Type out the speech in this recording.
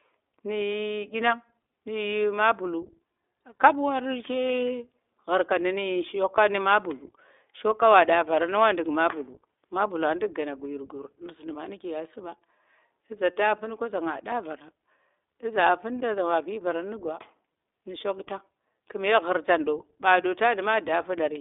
nu dyinand mablu kap war iyi gharkandi nu shoka nu mabulu shoka wa davaran wa ndukk mabula, mabuluu ndu̱k gan ghuyup ghuyup nu̱ zin manu̱ge asu̱ ɓa. iZa ta fun kwa za nga ɗa vara za afun da zuwa viran nu̱ gwa nu̱ shoktan kume ghurtan, do mba ta ɗii ma da futari